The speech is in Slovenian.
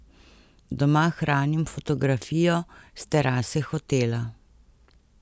Doma hranim fotografijo s terase hotela.